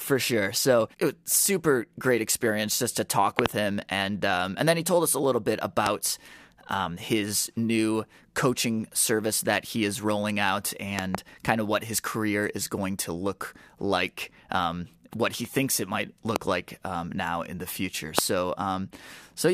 for sure. So it was super great experience just to talk with him, and um, and then he told us a little bit about um, his new coaching service that he is rolling out and kind of what his career is going to look like. Um, what he thinks it might look like um, now in the future. So, um, so